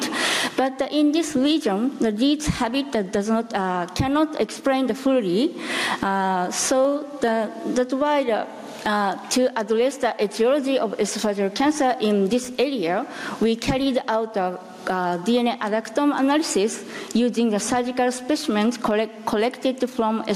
But in this region, the this habit does not cannot explain the fully. so the, that's why the uh, to address the etiology of esophageal cancer in this area, we carried out a uh, DNA adactome analysis using the surgical specimens collect collected from